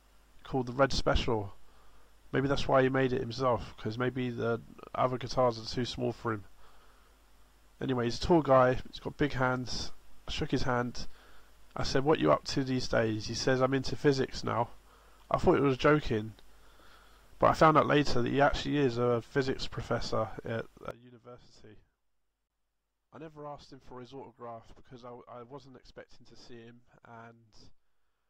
called the Red Special. Maybe that's why he made it himself, because maybe the other guitars are too small for him. Anyway, he's a tall guy, he's got big hands. I shook his hand. I said, what you up to these days? He says, I'm into physics now. I thought he was joking, but I found out later that he actually is a physics professor at a university. I never asked him for his autograph because I, I wasn't expecting to see him, and